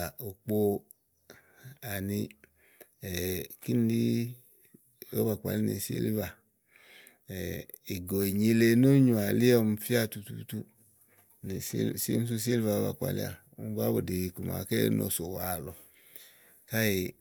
okpòo àni kíni úni bàa kpalini sílvà ìgò ìnyi le nó nyoà eli ɔmi fía tutuutuú. Úni sú sílvà ówó ba kpalíà. Ú ɖi iku máaké no sòwa àlɔ. Káèè